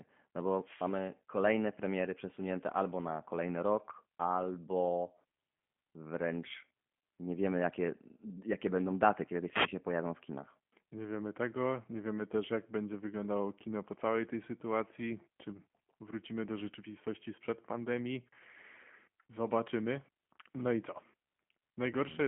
no bo mamy kolejne premiery przesunięte albo na kolejny rok, albo wręcz nie wiemy jakie, jakie będą daty, kiedy te filmy się pojawią w kinach. Nie wiemy tego, nie wiemy też jak będzie wyglądało kino po całej tej sytuacji, czy wrócimy do rzeczywistości sprzed pandemii. Zobaczymy. No i co? Najgorsze mhm.